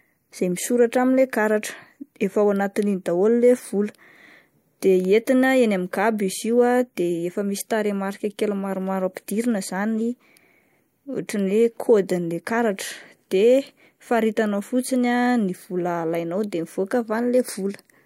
izay misoratra amin'ilay karatra ,efa ao anatin'iny daholo le vola de entina eny amin'ny gaba izy io ah de efa misy tarehimarika kely maromaro ampidirina izany, ohatran'ny hoe. kaodin'ilay karatra de faritanao fotsiny ah ny vola alainao de mivoaka avy any ilay vola